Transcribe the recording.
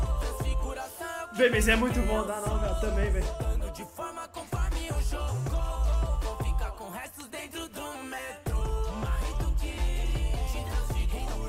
Vê, mas é muito bom dar não, também, velho.